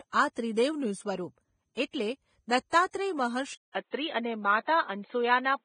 આ ત્રિદેવનું સ્વરૂપ, એટલે દત્તાત્રેય મહર્ષિ અત્રી અને માતા અનસૂયાના